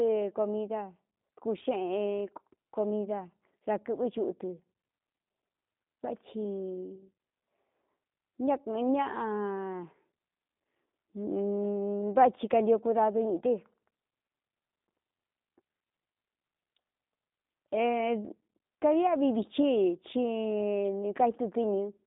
komida kuxeꞌen komída da kɨ̄ꞌvɨ́ xuꞌutɨ vátsi ñá kɨ̄ꞌɨn ñáꞌavái kanio kudadu ñiꞌi tɨ́kadiꞌv vií kaíɨ ɨñɨ